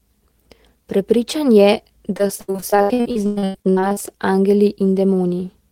Prepričan je, da so v vsakem izmed nas angeli in demoni.